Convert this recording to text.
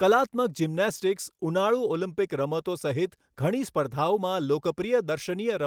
કલાત્મક જિમ્નેસ્ટિક્સ ઉનાળુ ઓલિમ્પિક રમતો સહિત ઘણી સ્પર્ધાઓમાં લોકપ્રિય દર્શનીય